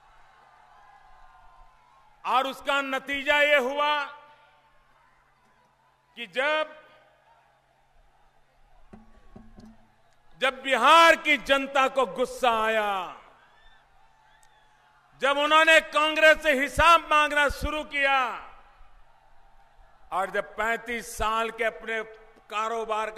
और उसका नतीजा ये हुआ कि जब जब बिहार की जनता को गुस्सा आया जब उन्होंने कांग्रेस से हिसाब मांगना शुरू किया और जब 35 साल के अपने कारोबार